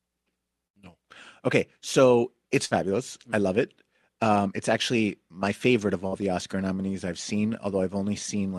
No. Okay, so it's fabulous. I love it. Um, it's actually my favorite of all the Oscar nominees I've seen, although I've only seen